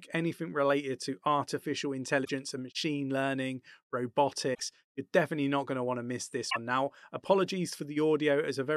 anything related to artificial intelligence and machine learning, robotics, you're definitely not going to want to miss this one. Now, apologies for the audio. It's a very